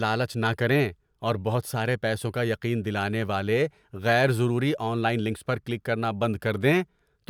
لالچ نہ کریں اور بہت سارے پیسوں کا یقین دلانے والے غیر ضروری آن لائن لنکس پر کلک کرنا بند کر دیں